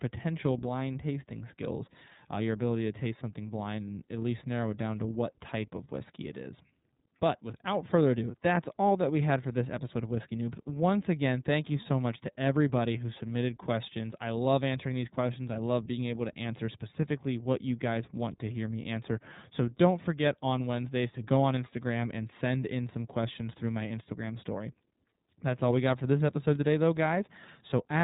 potential blind tasting skills, uh, your ability to taste something blind, and at least narrow it down to what type of whiskey it is. But without further ado, that's all that we had for this episode of Whiskey Noobs. Once again, thank you so much to everybody who submitted questions. I love answering these questions. I love being able to answer specifically what you guys want to hear me answer. So don't forget on Wednesdays to go on Instagram and send in some questions through my Instagram story. That's all we got for this episode today, though, guys. So as